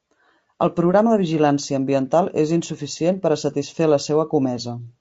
El programa de vigilància ambiental és insuficient per a satisfer la seua comesa.